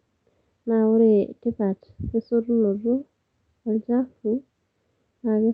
naa ore tipat esotunoto olchafu naa